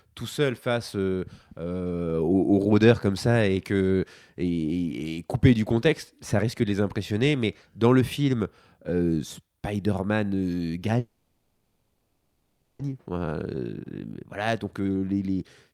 tout seul face aux rôdeurs comme ça et, que, et, coupé du contexte, ça risque de les impressionner. Mais dans le film, Spider-Man gagne. Voilà, donc les, les